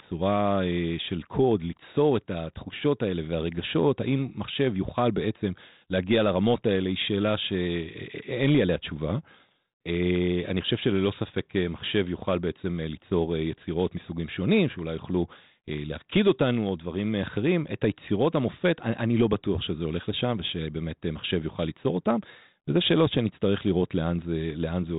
בצורה אה, של קוד ליצור את התחושות האלה והרגשות האם מחשב יוכל בעצם להגיע לרמות האלה היא שאלה שאין אה, לי עליה תשובה. אני חושב שללא ספק מחשב יוכל בעצם ליצור יצירות מסוגים שונים שאולי יוכלו להקיד אותנו או דברים אחרים את היצירות המופת אני לא בטוח שזה הולך לשם ושבאמת מחשב יוכל ליצור אותם וזה שאלות שנצטרך לראות לאן זה, לאן זה